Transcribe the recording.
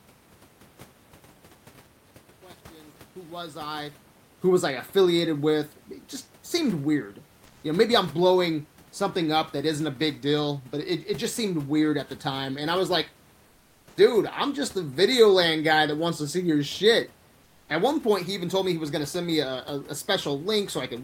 really weird response. He started asking me some questions like who was I, who was I affiliated with. It just seemed weird. You know, maybe I'm blowing something up that isn't a big deal, but it, it just seemed weird at the time. And I was like, dude, I'm just the Land guy that wants to see your shit. At one point, he even told me he was going to send me a, a, a, special link so I could